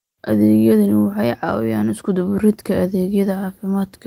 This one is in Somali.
Adeegyadani waxay caawiyaan isku-dubbaridka adeegyada caafimaadka.